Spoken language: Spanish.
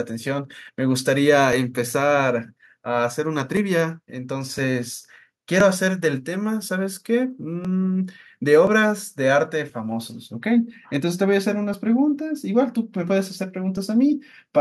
atención. Me gustaría empezar a hacer una trivia, entonces quiero hacer del tema, ¿sabes qué? Mm, de obras de arte famosos, ¿ok? Entonces te voy a hacer unas preguntas. Igual tú me puedes hacer preguntas a mí